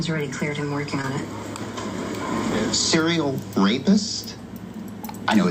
already cleared him working on it. Serial rapist? I know what